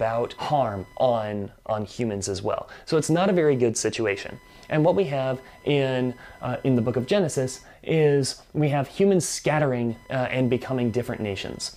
about harm on, on humans as well. So it's not a very good situation. And what we have in, uh, in the book of Genesis is we have humans scattering uh, and becoming different nations.